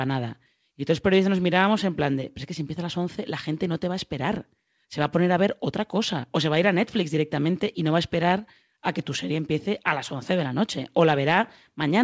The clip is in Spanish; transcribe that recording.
nada. Y todos los periodistas nos mirábamos en plan de, pero es que si empieza a las 11, la gente no te va a esperar. Se va a poner a ver otra cosa. O se va a ir a Netflix directamente y no va a esperar a que tu serie empiece a las 11 de la noche. O la verá mañana